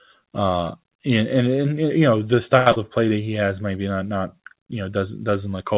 Uh, and, and and you know the style of play that he has maybe not not you know doesn't doesn't like